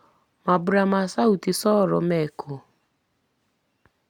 mambura ma sauti sol me kũ